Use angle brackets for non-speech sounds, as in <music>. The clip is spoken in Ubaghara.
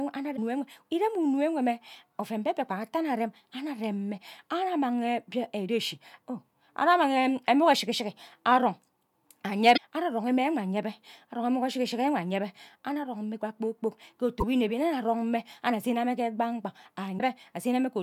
enwe annuk arem unu ewe irem unu eme mme oven mbe mbiakpan uta annuk arem annuk arem mme annuk amang <hesitation> annuk amang emuk ke shikishiki arong anye emuk anye annuk arong mme ikpa kpor kpok ke otu nwo mebi mme annuk arong mme anunk asene mme ke kpan kpan anyebe asene mme ke